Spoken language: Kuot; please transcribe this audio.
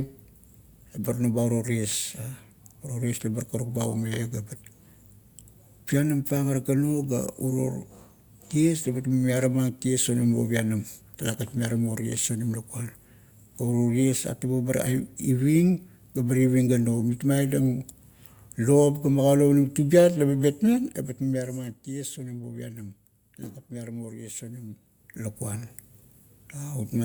ebar noba uro ties. uro ties lebar karuk ba ume gat. Pianam pang ara gano ga uro ties labat man miaramang ties onim bo pianam talagat miaramo ties onim lakuan. Uro ties, atabo bar iving gabar iving gano. Mitmaidang lop ga magaulap onim tubiat laba betmeng, ebat man miaramang ties onim bo pianam, talagat miaramo ties onim lakuan. Utmat